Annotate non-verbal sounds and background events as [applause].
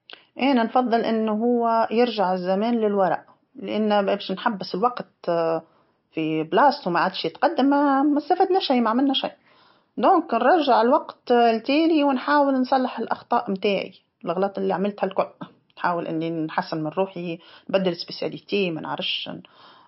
أنا نفضل أنو هو يرجع الزمان للوراء، لأن باش نحبس الوقت [hesitation] في بلاصتو ما عادش يتقدم ما- ما استافدنا شي ما عملنا شي، إذن نرجع الوقت [hesitation] للتالي ونحاول نصلح الأخطاء متاعي، الغلاط اللي عملتها الكل، نحاول أني ن- نحسن من روحي، نبدل التخصص، ما نعرفش